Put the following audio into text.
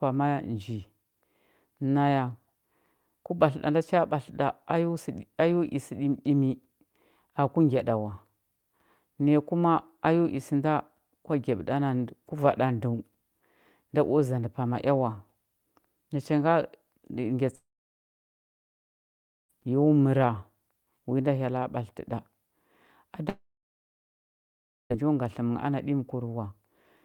pama nji naya ku ɓatlə ɗa nda cha ɓatlə ɗa a yo səɓi a yo i sə ɗimiɗimi aku nya ɗa wa naya kuma a yo i sə nda kwa ngyaɓə na ndə kuvaɗa ndəu nda o zandə pama ea wa nacha ngə ngya yo məra wi nda hyella ɓatlətə ɗa a da njo nga tləmə nghə ana ɗimikur wa